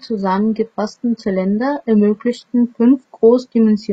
zusammengefassten Zylinder ermöglichten fünf groß dimensionierte